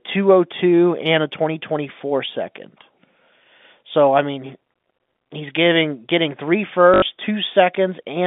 202 and a 2024 second. So, I mean, he's giving getting three two seconds, and